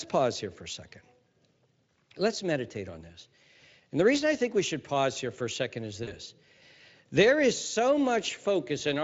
pause here for a second. Let's meditate on this. And the reason I think we should pause here for a second is this there is so much focus in